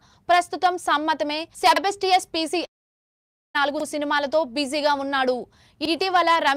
ప్రస్తుతం సమ్మతమే సెబెస్టియస్ పీసీ నాలుగు సినిమాలతో బిజీగా ఉన్నాడు ఇటీవల